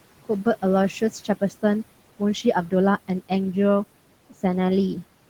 Cuthbert Aloysius Shepherdson Munshi Abdullah and Angelo Sanelli